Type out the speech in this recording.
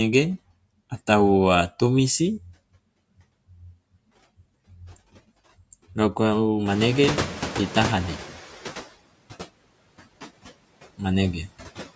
manege atau wa tumisi, gau- gau manege i tahani, manege.